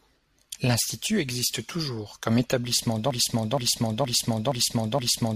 L'institut existe toujours, comme établissement